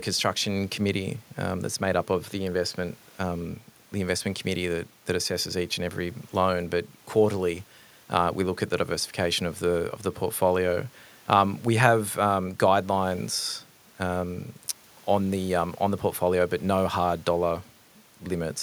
construction committee um, that's made up of the investment, um, the investment committee that, that assesses each and every loan, but quarterly. Uh, we look at the diversification of the of the portfolio. Um, we have um, guidelines um, on the um, on the portfolio, but no hard dollar limits,